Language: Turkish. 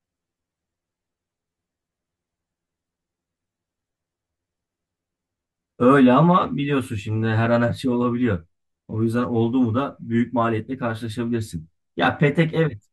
Öyle ama biliyorsun şimdi her an her şey olabiliyor. O yüzden oldu mu da büyük maliyetle karşılaşabilirsin. Ya petek evet